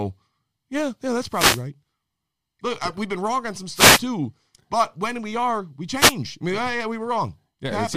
yeah, yeah, that's probably right. Look, I, we've been wrong on some stuff too, but when we are, we change. I mean, yeah, yeah we were wrong. Yeah, it, it